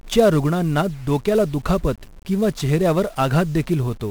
च्या रूग्णांना डोक्याला दुखापत किंवा चेहऱ्यावर आघात देखील होतो.